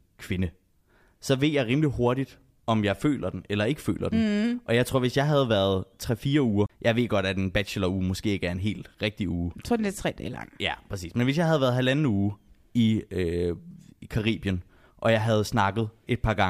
kvinde, så ved jeg rimelig hurtigt, om jeg føler den eller ikke føler den. Mm. Og jeg tror, hvis jeg havde været 3-4 uger, jeg ved godt, at en bachelor uge måske ikke er en helt rigtig uge. Jeg tror, den er tre dage lang. Ja, præcis. Men hvis jeg havde været halvanden uge i, øh, i Karibien, og jeg havde snakket et par gange